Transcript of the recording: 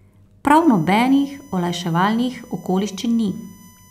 Prav nobenih olajševalnih okoliščin ni.